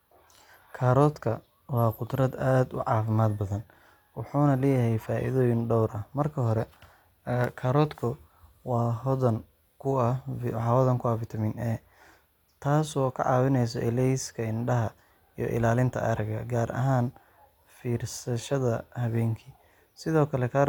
Karootka waa khudrad aad u caafimaad badan, wuxuuna leeyahay faa’iidooyin dhowr ah. Marka hore, karootku waa hodan ku ah vitamin A, taasoo ka caawisa ilayska indhaha iyo ilaalinta aragga, gaar ahaan fiirsashada habeenkii. Sidoo kale,